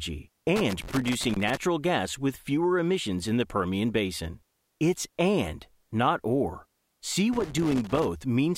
and producing natural gas with fewer emissions in the Permian Basin. It's and, not or. See what doing both means